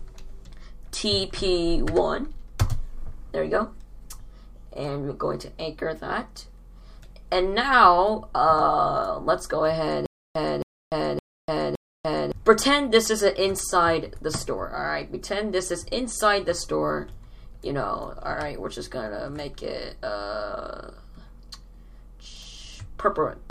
TP1. There you go. And we're going to anchor that. And now, uh, let's go ahead pretend this is inside the store, all right? Pretend this is inside the store, you know, all right? We're just gonna make it, uh, purple,